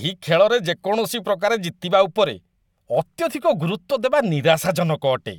ଖେଳରେ ଯେ କୌଣସି ପ୍ରକାରେ ଜିତିବା ଉପରେ ଅତ୍ୟଧିକ ଗୁରୁତ୍ୱ ଦେବା ନିରାଶାଜନକ ଅଟେ।